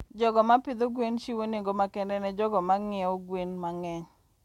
jogo ma pidho gwen chiwo nengo makende ne jogo ma ng'iewo gwen mang'eny.